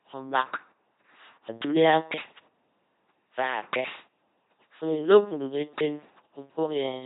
omagh a dulia ke pa ke so eli ogudu phe ten ko phogh